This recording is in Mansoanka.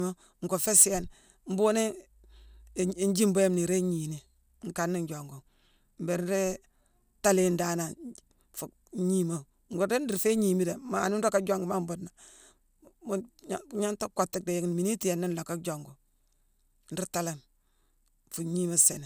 ngoo féé sééne, mbhuughuni i-ijimbi yame niirane igniini ni, nkana njongu ghi, mbhiri nrii taalééne danane-n-fu-ngniima. Ngoo dii nruu féé gniimi déé. Maa nii nruu locka jongumi an buudena-mu-gna-gnanghta kottu dhi yicki mmiinite yame nlaacka jongu, nruu taalame fuu gniima siini.